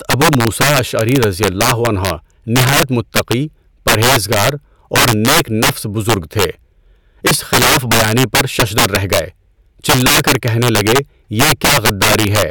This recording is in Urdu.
ابو موسیٰ اشعری رضی اللہ عنہ نہایت متقی، پرہیز گار اور نیک نفس بزرگ تھے۔ اس خلاف بیانی پر ششدر رہ گئے۔ چلا کر کہنے لگے، یہ کیا غداری ہے؟